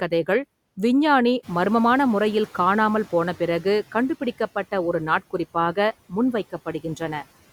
கதைகள் விஞ்ஞானி மர்மமான முறையில் காணாமல் போன பிறகு கண்டுபிடிக்கப்பட்ட ஒரு நாட்குறிப்பாக முன்வைக்கப்படுகின்றன.